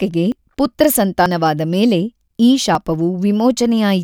ಆಕೆಗೆ ಪುತ್ರಸಂತಾನವಾದ ಮೇಲೆ ಈ ಶಾಪವು ವಿಮೋಚನೆಯಾಯಿತು.